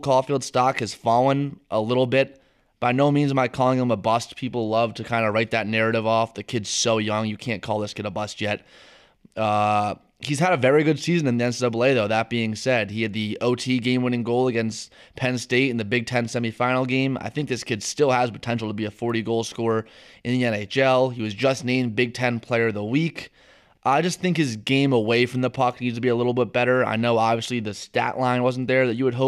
Caufield stock has fallen a little bit. By no means am I calling him a bust. People love to kind of write that narrative off. The kid's so young, you can't call this kid a bust yet. Uh, he's had a very good season in the NCAA, though. That being said, he had the OT game winning goal against Penn State in the Big Ten semifinal game. I think this kid still has potential to be a 40 goal scorer in the NHL. He was just named Big Ten Player of the Week. I just think his game away from the puck needs to be a little bit better. I know, obviously, the stat line wasn't there that you would hope